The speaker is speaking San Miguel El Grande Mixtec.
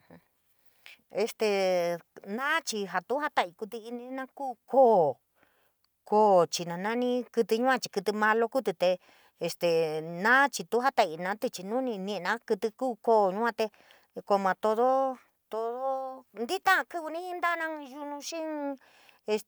estee naa chii jaa tuu jatai kuítí inina kuu koo, koo chii na nani kítí yua chii kítí malo kuutí, tee este naa chii tuu jataiininatí chii nu ni ñina kítí kuu koo, yua te como todo todo ntíta'a kívíni inta'ana inn yunu, xii inn este